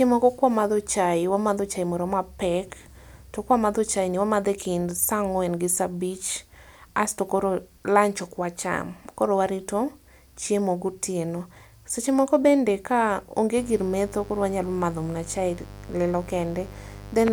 moko kwamadho chae, wamadho chae moro mapek, to kwamadho chaeni wamadhe e kind saa ang'wen gi saa abich astokoro lunch okwacham. Koro warito chiemo gotieno. Seche moko bende kaonge gir metho koro wanyalo madho mana che lil lilo kende, then